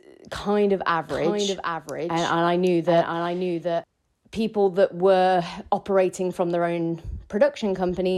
kind of average. And, and I knew that people that were operating from their own production companies